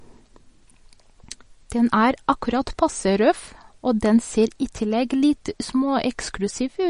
Den er akkurat passe røff , og den ser i tillegg litt småeksklusiv